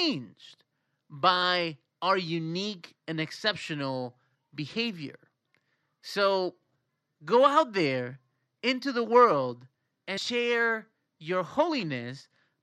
changed by our unique and exceptional behavior. So go out there into the world and share your holiness,